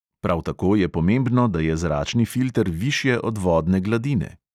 Prav tako je pomembno, da je zračni filter višje od vodne gladine.